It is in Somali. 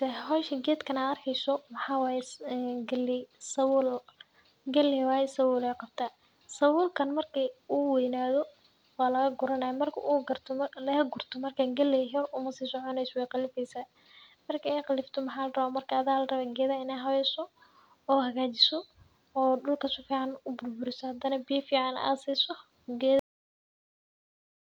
xowshaan qeedkan aad arkeyso, maxawaye galeey, sabuul galeey waye sabuul ayay qabta, sabulkan marki uu weynado, walagaguranaya, marki u lagagurto, galeey hor umasisoconeyso, way qalifeysa, marki lagagurto maxa larawa adha larawaa qedaxa ina haweyso oo hagajiso, oo dulka sufican uburburiso hadana biya fican aad siso, qeeda